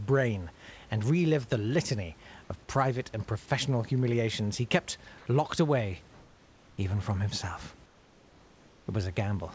brain and relive the litany of private and professional humiliations he kept locked away, even from himself. It was a gamble,